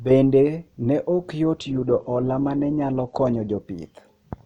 Bende, ne ok yot yudo hola ma ne nyalo konyo jopith.